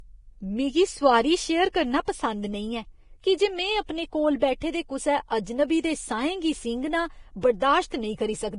मिगी सोआरी शेयर करना पसंद नेईं ऐ की जे में अपने कोल बैठे दे कुसै अजनबी दे साहें गी सींघना बर्दाश्त नेईं करी सकदा।